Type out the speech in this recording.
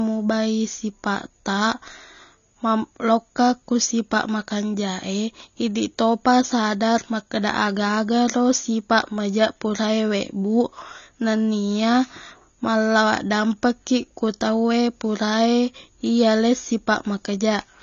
mubai sipaqtaq mam- loqka ku sipaq makanjaq e idiq topa sadar makkeda aga-agaro sipaq majaq pura e webbu nenia mallawaq dampekkiq ko tauwe purae iyaleng sipaq makejaq